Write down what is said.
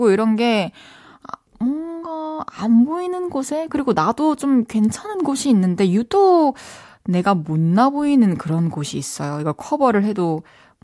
이런 게, 아, 음, 안 보이는 곳에, 그리고 나도 좀 괜찮은 곳이 있는데, 유독 내가 못나 보이는 그런 곳이 있어요. 이거 커버를 해도